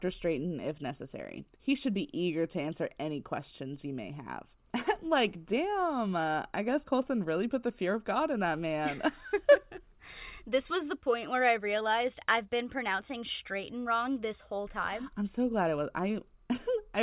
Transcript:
Straighton if necessary. He should be eager to answer any questions you may have. like, damn, uh, I guess Coulson really put the fear of God in that man. this was the point where I realized I've been pronouncing Straighten wrong this whole time. I'm so glad it was. I I